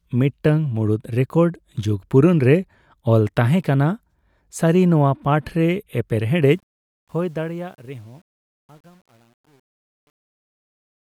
ᱢᱤᱫᱴᱟᱝ ᱢᱩᱲᱩᱫ ᱨᱮᱠᱚᱨᱰ ᱡᱩᱜᱽ ᱯᱩᱨᱟᱱ ᱨᱮ ᱚᱞ ᱛᱟᱦᱮᱸ ᱠᱟᱱᱟ ᱾ ᱥᱟᱹᱨᱤ, ᱱᱚᱣᱟ ᱯᱟᱴᱷ ᱨᱮ ᱮᱯᱮᱨᱦᱮᱰᱮᱡ ᱦᱳᱭᱫᱟᱲᱮᱹᱭᱟᱜ ᱨᱮᱦᱚᱸ ᱟᱜᱟᱢᱟᱲᱟᱝ ᱨᱩᱯ ᱞᱮᱠᱟ ᱛᱮᱠᱚ ᱚᱞ ᱞᱮᱫᱟ